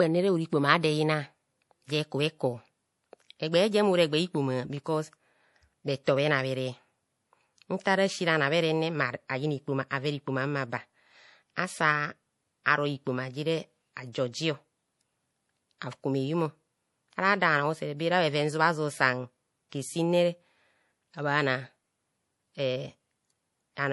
ne ora ikpoma ado eyina je kubho ekor egba jem ora egba ikpom a bkos bheto bhena bhere nta rasi ranabhere mma vera ikpoma mma aba asa aro ikpoma jire ajo akum iyum ara do bhana usere bera san bhe zubha zu hesinere (starmering) abhana